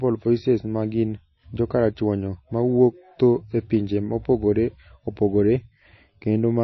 Voices ma gin Jo karachuonyo - ma wuotho e pinje mopogore opogore, kendo ma